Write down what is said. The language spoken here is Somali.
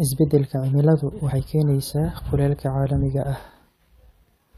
Isbeddelka cimiladu waxay keenaysaa kulaylka caalamiga ah.